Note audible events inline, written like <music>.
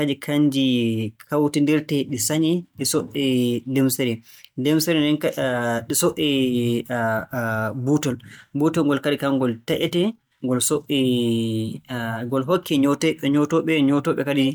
kadi kannji kawtindirtee ɗe sanyee ɗi soƴƴee limsere - limsere nden - ɗi soƴƴee <hesitation> buutol. Buutol ngol kadi kanngol taƴetee, ngol soƴƴee - <hesitation> ngol hokkee nyooteeɓ - nyootooɓe, nyootooɓe kadi